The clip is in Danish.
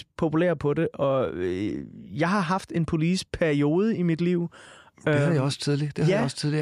populære på det, og øh, jeg har haft en Police-periode i mit liv, det havde jeg øhm, også tidligt. Det havde ja, jeg også tidligere.